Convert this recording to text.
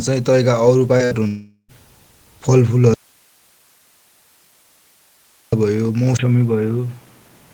तैका और उपायहरु फलफुलहरु, भयो, मौसमी भयो